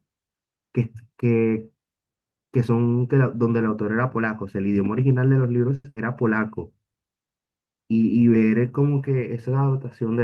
que, que, que son, que la- donde el autor era polaco, o sea, el idioma original de los libros era polaco, y, y ver como que esa adaptación de